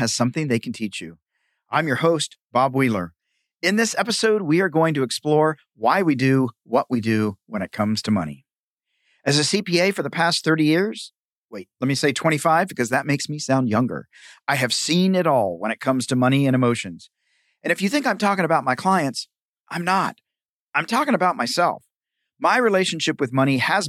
has something they can teach you. I'm your host, Bob Wheeler. In this episode, we are going to explore why we do what we do when it comes to money. As a CPA for the past 30 years, wait, let me say 25 because that makes me sound younger. I have seen it all when it comes to money and emotions. And if you think I'm talking about my clients, I'm not. I'm talking about myself. My relationship with money has